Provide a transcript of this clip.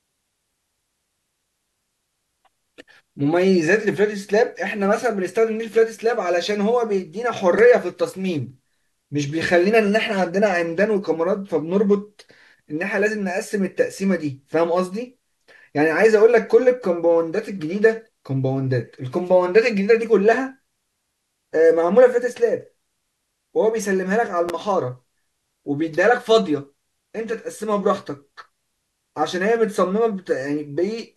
مميزات الفلات سلاب احنا مثلا بنستخدم ليه الفلات سلاب علشان هو بيدينا حريه في التصميم مش بيخلينا ان احنا عندنا عمدان وكاميرات فبنربط ان احنا لازم نقسم التقسيمه دي فاهم قصدي يعني عايز اقول لك كل الكومباوندات الجديده كومباوندات الكومباوندات الجديده دي كلها آه، معموله فلات سلاب وهو بيسلمها لك على المحاره وبيديها لك فاضيه انت تقسمها براحتك عشان هي متصممه بت... يعني